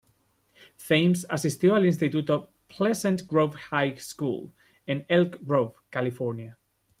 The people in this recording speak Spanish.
Thames asistió al instituto "Pleasant Grove High School" en Elk Grove, California.